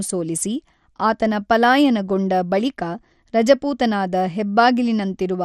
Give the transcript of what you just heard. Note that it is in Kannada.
ಸೋಲಿಸಿ, ಆತನ ಪಲಾಯನಗೊಂಡ ಬಳಿಕ ರಜಪೂತನಾದ ಹೆಬ್ಬಾಗಿಲಿನಂತಿರುವ